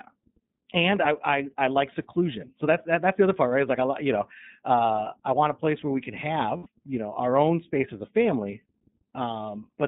and I, I, I like seclusion. So that's that, that's the other part, right? It's like I you know, uh, I want a place where we can have you know our own space as a family, um, but